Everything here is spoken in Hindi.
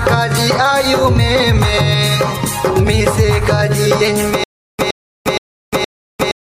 काजी आयु में में मिसे का इन में तीन